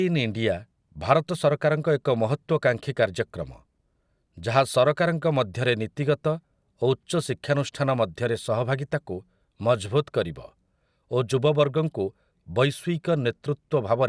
in India' Bharat ସରକାରଙ୍କ ଏକ ମହତ୍ୱକାଂକ୍ଷୀ କାର୍ଯ୍ୟକ୍ରମ, ଯାହା ସରକାରଙ୍କ ମଧ୍ୟରେ ନୀତିଗତ ଓ ଉଚ୍ଚଶିକ୍ଷାନୁଷ୍ଠାନ ମଧ୍ୟରେ ସହଭାଗିତାକୁ ମଜଭୁତ୍ କରିବ ଓ ଯୁବବର୍ଗଙ୍କୁ ବୈଶ୍ୱିକ ନେତୃତ୍ୱ ଭାବରେ